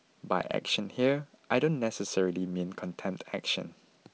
by action here I don't necessarily mean contempt action